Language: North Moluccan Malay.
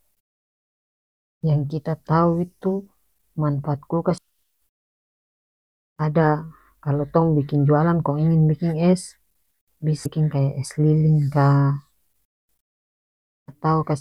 yang kita tahu itu manfaat kulkas ada kalo tong biking jualan kong ingin biking es bisa biking kaya es lilin ka atau